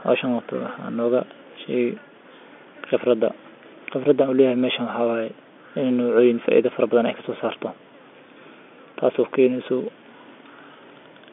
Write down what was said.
Oo sodon khasoo nooga yeeshee khafrada. Khafradan odaya meesha maxaabay inay nuucdo in faiido farbadan ay kasoo saarto. Taas oo ka yimaado suu